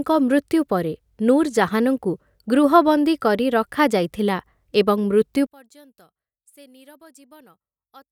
ମୃତ୍ୟୁ ପରେ ନୁରଜାହାନ୍‌ଙ୍କୁ ଗୃହବନ୍ଦୀ କରି ରଖାଯାଇଥିଲା ଏବଂ ମୃତ୍ୟୁ ପର୍ଯ୍ୟନ୍ତ ସେ ନୀରବ ଜୀବନ